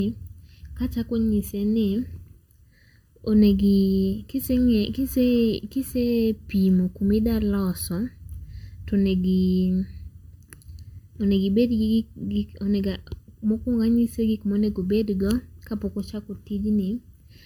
kachako nyiseni onegi kise nge kisepimo kama idwa loso, tonego ibed gi onego ibedgi, mokuongo anyise gik monego obed go kapok ochako tijni,